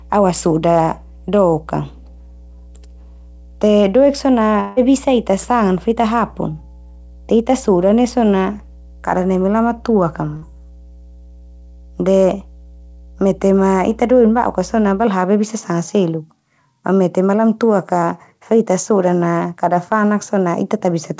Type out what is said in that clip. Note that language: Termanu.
au asoda dok ka, te doik so na bisa ita sangan fo ita hapun. Te ita sodan ia so na kada neme Lamatuak ka mai. De mete ma ita doin ba'uk ka so na balaha be bisa sanga seluk. Ma mete ma Lamatuak a fe ita sodan kada fa'anak so na ita ta bisa